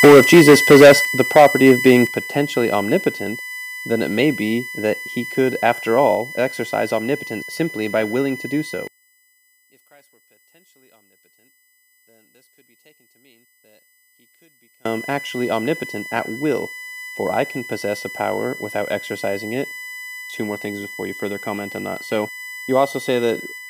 for if Jesus possessed the property of being potentially omnipotent, then it may be that he could, after all, exercise omnipotence simply by willing to do so. If Christ were potentially omnipotent, then this could be taken to mean that he could become actually omnipotent at will, for I can possess a power without exercising it. Two more things before you further comment on that. So, you also say that